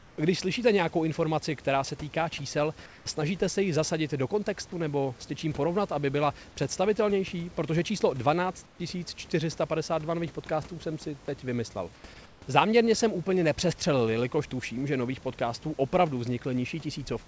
Když slyšíte nějakou informaci, která se týká čísel, snažíte se ji zasadit do kontextu nebo s něčím porovnat, aby byla představitelnější, protože číslo 12 452 nových podcastů jsem si teď vymyslel. Záměrně jsem úplně nepřestřelil, jelikož tuším, že nových podcastů opravdu vznikly nižší tisícovky,